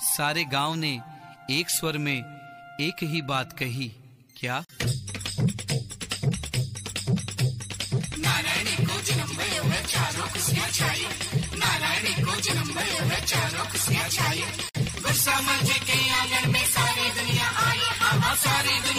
सारे गांव ने एक स्वर में एक ही बात कही क्या चारों खुशियाँ छाई नारायणी को जन्म चारों खुशियाँ छाई गुस्सा मच के आंगन